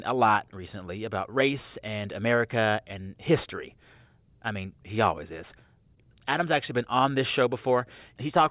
a lot recently about race and America and history. I mean, he always is. Adam's actually been on this show before. He talked